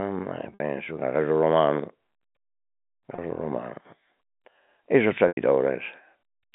mamma faghiat su casu romanu casu romanu e sos salidores